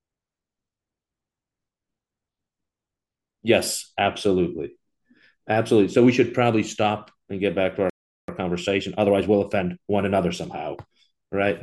Yes, absolutely. Absolutely. So we should probably stop and get back to our conversation. Otherwise, we'll offend one another somehow. Right?